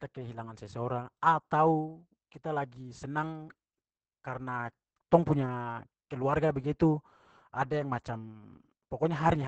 kehilangan seseorang atau kita lagi senang karena tong punya keluarga begitu ada yang macam, pokoknya hari-hari